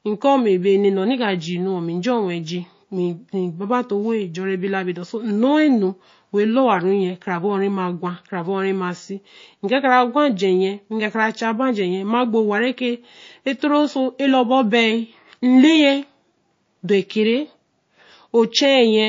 nku mme bor nn̄e nu ka gienu bii jor wen wey gie, mm Baba toō woejorre belabador, so ēe nowa nu wen loraru yen kara bor O ma gwa kara boō re ma sī, nkar kara gwa jer yen weii gakara chaa bajer ma gbo oware ke, Ō tora sō ēlabor bai eē lee yen dor ēkere Ō chen yen.